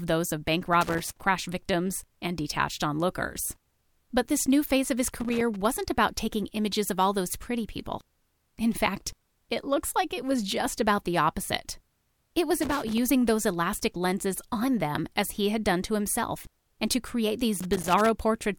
those of bank robbers, crash victims, and detached onlookers. But this new phase of his career wasn't about taking images of all those pretty people. In fact, it looks like it was just about the opposite. It was about using those elastic lenses on them as he had done to himself, and to create these bizarro portraits